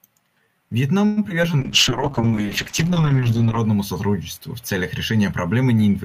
Вьетнам привержен широкому и эффективному международному сотрудничеству в целях решения проблемы